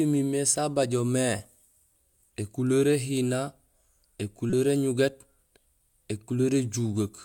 imimé sabojomé: ékuleer éhina, ékuleer éñugéét, ékuleer éjugeek.